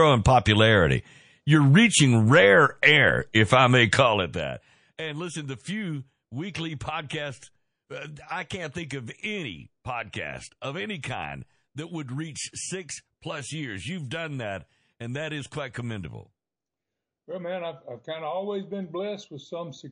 grow in popularity. You're reaching rare air, if I may call it that. And listen, the few weekly podcasts, uh, I can't think of any podcast of any kind that would reach six plus years. You've done that, and that is quite commendable. Well, man, I've, I've kind of always been blessed with some